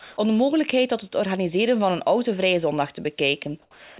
om de mogelijkheid tot het organiseren van een autovrije zondag te bekijken.